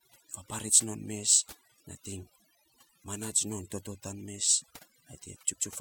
faparits non mes, nating manats non toto tan mes ai te tsuktsuk